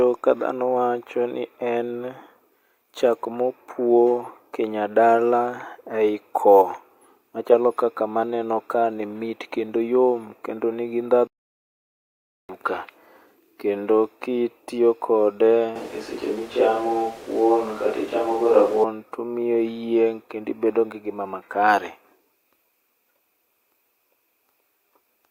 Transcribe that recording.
ka dhano wacho ni en chak mopuo kinya dala ei ko machalo kaka maneno kae ni mit kendo yom kendo nigi ndhadhu kendo kitiyo kode eseche ma ichamo kuon kata ichamogo rabuon to omiyo iyieng' kendo ibedo gi ngima makare.